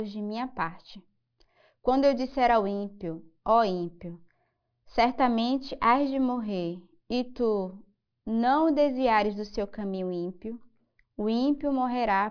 de minha parte. Quando eu disser ao ímpio, ó ímpio, certamente hás de morrer, e tu não desviares do seu caminho ímpio, o ímpio morrerá